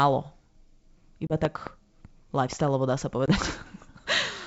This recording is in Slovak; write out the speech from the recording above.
málo. Iba tak lifestyle, dá sa povedať.